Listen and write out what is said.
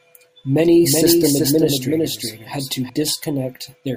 Many system administrators had to disconnect their